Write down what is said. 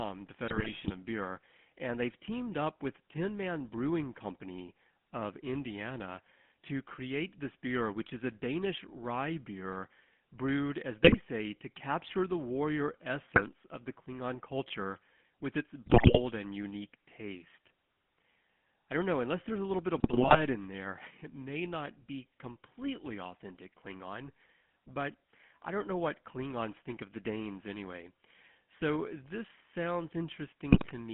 the Federation of Beer, and they've teamed up with Tin Man Brewing Company of Indiana to create this beer, which is a Danish rye beer brewed, as they say, to capture the warrior essence of the Klingon culture with its bold and unique taste. I don't know, unless there's a little bit of blood in there, it may not be completely authentic Klingon. But I don't know what Klingons think of the Danes anyway. So this sounds interesting to